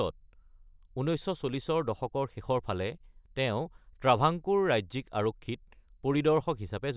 ১৯৪০ৰ দশকৰ শেষৰ ফালে তেওঁ ট্ৰাভাংকোৰ ৰাজ্যিক আৰক্ষীত পৰিদৰ্শক হিচাপে